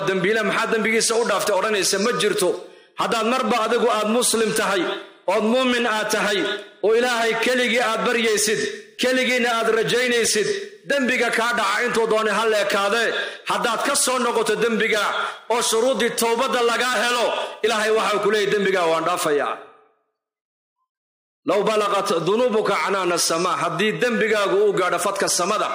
dembiile maxaa dembigiisa u dhaaftay odhanaysa ma jirto haddaad marba adigu aad muslim tahay ood muumin aad tahay oo ilaahay keligii aad baryaysid keligiina aad rajaynaysid dembiga kaa dhaca intuu doonay ha leekaadee haddaad ka soo noqoto dembiga oo shuruuddii towbadda lagaa helo ilaahay waxau ku leeyay dembigaa waan dhaafayaa low balaqat dunuubuka canaana samaa haddii dembigaagu uu gaadho fadka samada